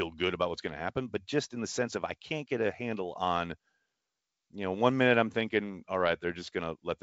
good about what's gonna happen, but just in the sense of I can't get a handle on, you know, one minute I'm thinking, all right, they're just gonna let